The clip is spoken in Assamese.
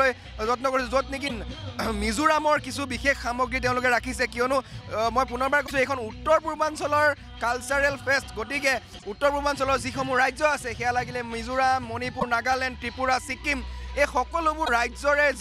যত্ন কৰিছোঁ য'ত নেকি মিজোৰামৰ কিছু বিশেষ সামগ্ৰী তেওঁলোকে ৰাখিছে কিয়নো মই পুনৰবাৰ কৈছোঁ এইখন উত্তৰ পূৰ্বাঞ্চলৰ কালচাৰেল ফেষ্ট গতিকে উত্তৰ পূৰ্বাঞ্চলৰ যিসমূহ ৰাজ্য আছে সেয়া লাগিলে মিজোৰাম মণিপুৰ নাগালেণ্ড ত্ৰিপুৰা ছিকিম এই সকলোবোৰ ৰাজ্যৰে